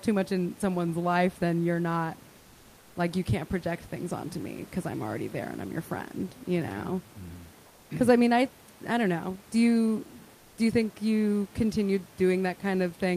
too much in someone's life, then you're not like you can't project things onto me because I'm already there and I'm your friend, you know. Because mm-hmm. I mean, I I don't know. Do you do you think you continued doing that kind of thing